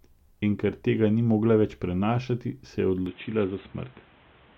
In ker tega ni mogla več prenašati, se je odločila za smrt.